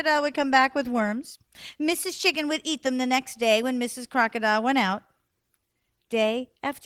would come back with worms. Mrs. Chicken would eat them the next day when Mrs. Crocodile went out. Day after